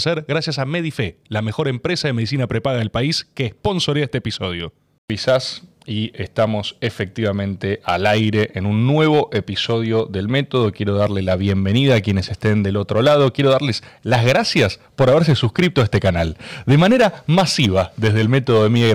hacer? Gracias a Medife, la mejor empresa de medicina prepaga del país que sponsoría este episodio. Quizás y estamos efectivamente al aire en un nuevo episodio del método. Quiero darle la bienvenida a quienes estén del otro lado. Quiero darles las gracias por haberse suscrito a este canal. De manera masiva, desde el método de Miguel